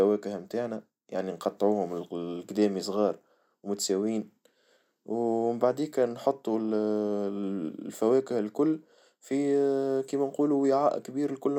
الفواكه نتاعنا يعني نقطعوهم قدامي صغار، ومتساويين. ومن بعديكا نحطو الفواكه الكل، في كيما نقولو وعاء كبير الكلهم